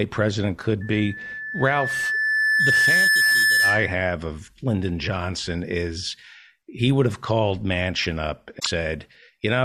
a president could be. Ralph, the fantasy that I have of Lyndon Johnson is he would have called Manchin up said, you know,